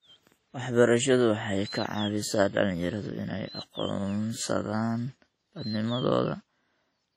Waxbarashadu waxay ka caawisaa dhalinyaradu inay aqoonsadaan dadnimadooda